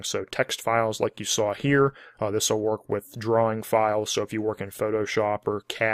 So text files, like you saw here, uh, this will work with drawing files. So if you work in Photoshop or CAD